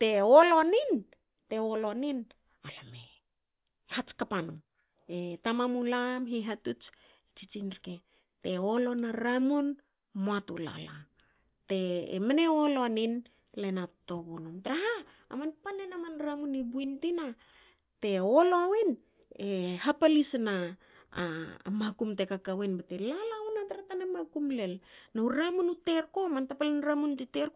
te wolo nin- te wolo nin. alame hatskpa num. E tama mulam hahatots tsitsin rke. te wolo na ramun mua tu lala. te mne wolo nin le na ttobu num. Traha aman pannen aman ramun i buin tina. te wolo win e hapalisna makum te kaka wen bte lala wna tra tana makum lel. Nu ramun u terko man tapalan ramun ti terko